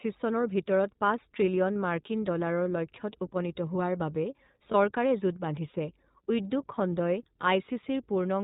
চনৰ ভিতৰত পাঁচ ত্ৰিলিয়ন মাৰ্কিন ডলাৰ ৰ লক্ষ্যত উপনীত হোৱাৰ বাবে চৰকাৰৰে জোঁট বান্ধিছে উদ্যোগখণ্ডই, আইচিচি ৰ পূৰ্ণংগ